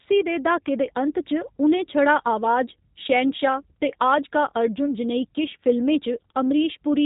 अस्सी दे द्हाके दे अंत च, उ'नें छड़ा आवाज, शहंशाह ते आज का अर्जुन जनेही किश फिल्में च अमरीश पुरी